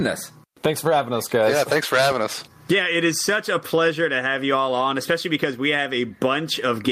us. Thanks for having us, guys. Yeah, thanks for having us. Yeah, it is such a pleasure to have you all on, especially because we have a bunch of